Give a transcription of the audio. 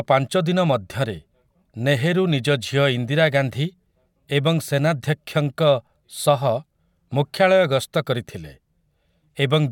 ପାଞ୍ଚ ଦିନ ମଧ୍ୟରେ ନେହେରୁ ନିଜ ଝିଅ ଇନ୍ଦିରା ଗାନ୍ଧୀ ଏବଂ ସେନାଧ୍ୟକ୍ଷଙ୍କ ସହ ମୁଖ୍ୟାଳୟ ଗସ୍ତ କରିଥିଲେ ଏବଂ